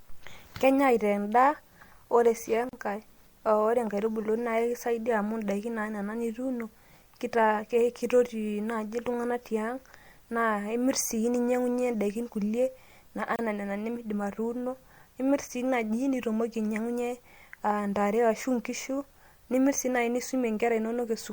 Kenyai aitaa en'daa ore si enkae ore inkaitubulu naa ekisaidia amu in'daiki naa nena nituuno keitoti naaji iltung'anak te a'ng naa imirr sii ninyang'unyie kulie daiki nena nemiindim atuuno , niimirr sii naji ninyang'unyie ntare arashu inkishu nimirr sii naji nisumie inkera inonok e